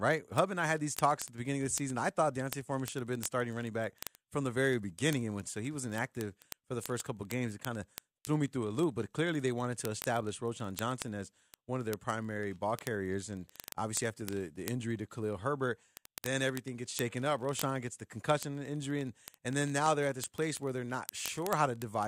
right? Hub and I had these talks at the beginning of the season. I thought D'Onta Foreman should have been the starting running back from the very beginning, and when so he was inactive for the first couple games, it kind of threw me through a loop. But clearly, they wanted to establish Roschon Johnson as one of their primary ball carriers, and obviously after the the injury to Khalil Herbert, then everything gets shaken up. Roschon gets the concussion injury, and and then now they're at this place where they're not sure how to divide